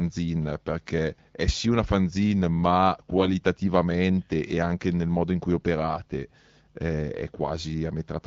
fanzine, perché è sì una fanzine, ma qualitativamente e anche nel modo in cui operate eh, è quasi a metà tra